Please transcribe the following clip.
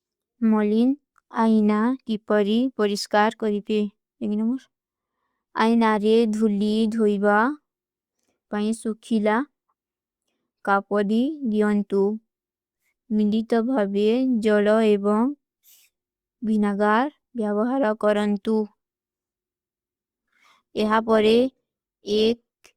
ମଲିନ ଆହିନା କୀ ପରୀ ପରିଷକାର କରିପେ। ଯେଗୀ ନମସ୍ତେ। ଆହିନାରେ ଧୂଲୀ ଧୋଈବା, ପାହିନ ସୁଖୀଲା କାପଡୀ ଦିଯାଂତୁ। ମିଲୀତ ଭଵେ ଜଲା ଏବଂ ଵିନାଗାର ବ୍ଯାବହରା କରାଂତୁ। ଯହାଂ ପରେ ଏକ